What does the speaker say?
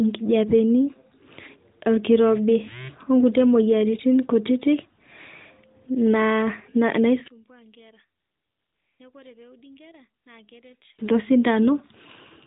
nkijapeni, orkirobi, onkulie moyiaritin kutitik, naa naisumbua nkera. Neeku ore peudi nkera, nakeret ilo sindano